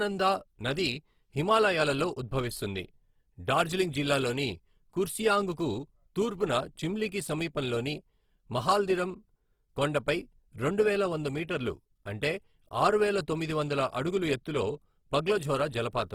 మహానందా నది హిమాలయాలలో ఉద్భవిస్తుంది, డార్జిలింగ్ జిల్లాలోని కుర్సియాంగ్ కు తూర్పున చిమ్లికి సమీపంలోని మహాల్దిరం కొండపై రెండువేల వంద మీటర్లు అంటే ఆరువేల తొమ్మిది వందల అడుగులు ఎత్తులో పగ్లఝోరా జలపాతం.